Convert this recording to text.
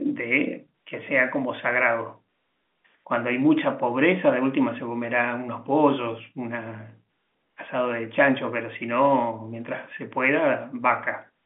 de que sea como sagrado. Cuando hay mucha pobreza, de última se comerá unos pollos, un asado de chancho, pero si no, mientras se pueda, vaca.